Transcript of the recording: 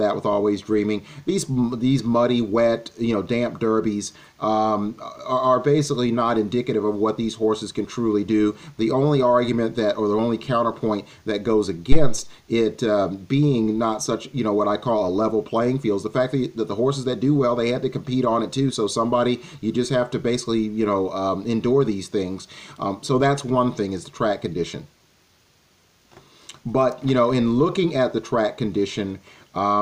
that with Always Dreaming. These these muddy, wet, you know, damp derbies um, are, are, basically not indicative of what these horses can truly do. The only argument that, or the only counterpoint that goes against it um, being not such, you know, what I call a level playing field is the fact that, that the horses that do well, they had to compete on it too. So somebody, you just have to basically, you know, um, endure these things. Um, so that's one thing is the track condition but you know in looking at the track condition um,